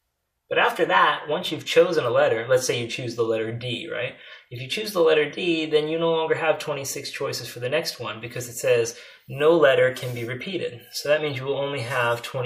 But after that, once you've chosen a letter, let's say you choose the letter D, right? If you choose the letter D, then you no longer have 26 choices for the next one because it says no letter can be repeated. So that means you will only have